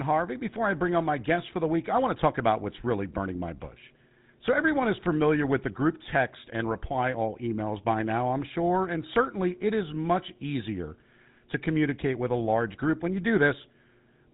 Harvey. Before I bring on my guest for the week, I want to talk about what's really burning my bush. So, everyone is familiar with the group text and reply all emails by now, I'm sure, and certainly it is much easier to communicate with a large group when you do this,